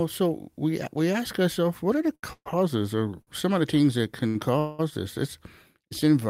so we we ask ourselves, what are the causes or some of the things that can cause this? It's it's